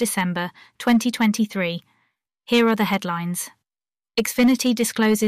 December, 2023. Here are the headlines. Xfinity discloses